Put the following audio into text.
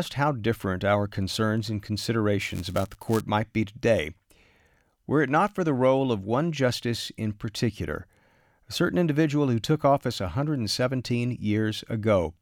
how different our concerns and considerations about the court might be today were it not for the role of one justice in particular, a certain individual who took office 117 years ago.